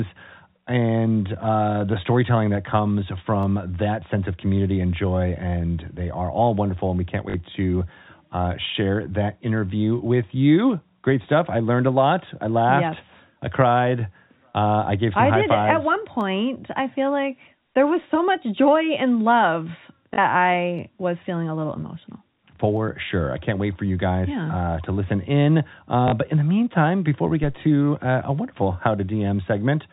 and uh, the storytelling that comes from that sense of community and joy. And they are all wonderful, and we can't wait to uh, share that interview with you. Great stuff. I learned a lot. I laughed. Yes. I cried. Uh, I gave some I high did, fives. At one point, I feel like there was so much joy and love that I was feeling a little emotional. For sure. I can't wait for you guys yeah. uh, to listen in. Uh, but in the meantime, before we get to uh, a wonderful How to DM segment,